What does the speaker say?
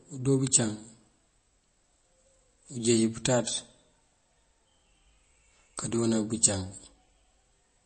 udoo bëncang unjeej pënţaţ kandoona bëncang.